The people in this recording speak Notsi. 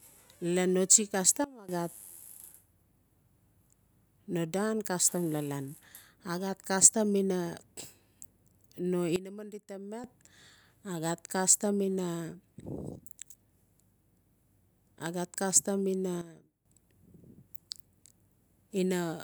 nan noasti xastam a xat no dan castam a xat castam ina no inaman di taa net a xat castam ina a xat castam ina-ina